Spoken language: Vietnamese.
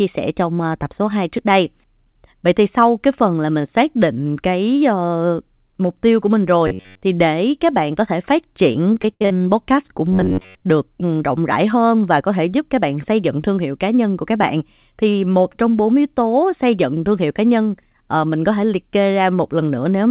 sẻ trong ờ, tập số 2 trước đây. Vậy thì sau cái phần là mình xác định cái uh, mục tiêu của mình rồi thì để các bạn có thể phát triển cái kênh podcast của mình được ừ, rộng rãi hơn và có thể giúp các bạn xây dựng thương hiệu cá nhân của các bạn thì một trong bốn yếu tố xây dựng thương hiệu cá nhân uh, mình có thể liệt kê ra một lần nữa nếu